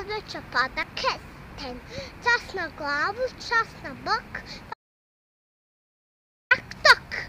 drveća pada kesten. Čas na glavu, čas na bok,